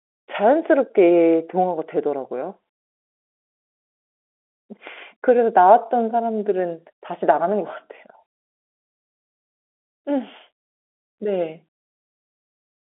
자연스럽게 동화가 되더라고요. 그래서 나왔던 사람들은 다시 나가는 것 같아요. 음, 네.